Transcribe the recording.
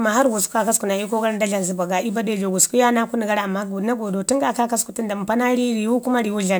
har gusku kaakasku na iiko gara nda dlam, zəba ga baɗejo, gusku ya naa kunu gara amma na godetən ga i kaakasku tən da mpa naa iyu ii riiwu kuma riwu dlamu